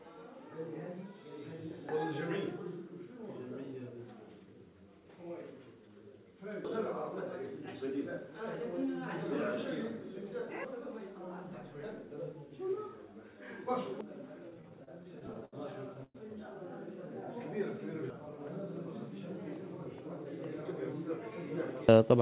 Ja, ja, ja.